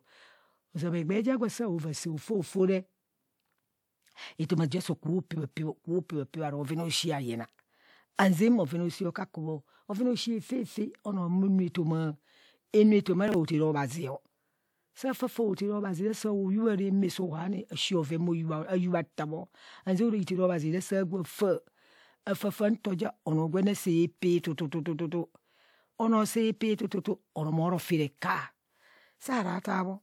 ozama egbee ja gwo asaa ovaa sa hofafo re, etoma ajo so kubho pee bha pee kubho pee bha pree aro bhoven aoshi hayina anzeng bhoven aoshi bho kaku bho. Bhoven aoshi oro onọọ humo nu etoma. Enuu etoma ara hothera obhazi o. So haane ashi bhoven ayubha taatho hanzang ora hithara obhazi re saa gwo fa, afaa fa nto ja onoo gwenne saa pee tututu onoo saa pee tututu oro moo ro fe reka. Saa ra taa bho